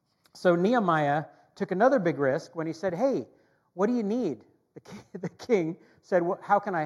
So Nehemiah took another big risk when he said, Hey, what do you need? The king, the king said, well, How can I